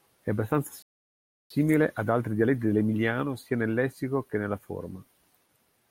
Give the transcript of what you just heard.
È abbastanza simile ad altri dialetti dell'emiliano sia nel lessico che nella forma.